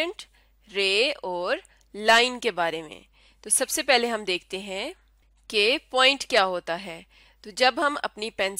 रे और लाइन के बारे में तो सबसे पहले हम देखते हैं कि पॉइंट क्या होता है तो जब हम अपनी पेंसिल